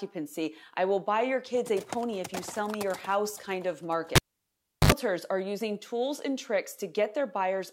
occupancy, I will buy your kids a pony if you sell me your house kind of market. Realtors are using tools and tricks to get their buyers